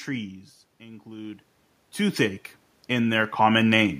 trees include "toothache" in their common name.